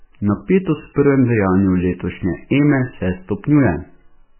Napetost v prvem dejanju letošnje Eme se stopnjuje.